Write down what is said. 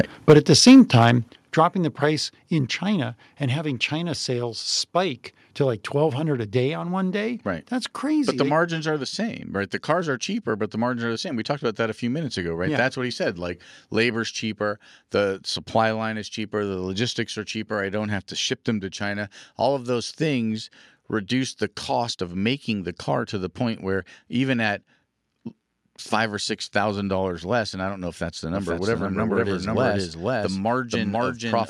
But at the same time, dropping the price in China and having China sales spike to like 1200 a day on one day. Right. That's crazy. But the they, margins are the same, right? The cars are cheaper, but the margins are the same. We talked about that a few minutes ago, right? Yeah. That's what he said. Like labor's cheaper, the supply line is cheaper, the logistics are cheaper. I don't have to ship them to China. All of those things reduce the cost of making the car to the point where even at five or six thousand dollars less, and I don't know if that's the number, whatever number it is less, the margin of